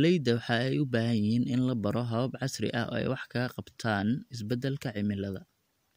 Beeralayda waxa ay u baahan yihiin in la baro habab casri ah oo ay wax kaga qabtaan isbeddelka cimilada.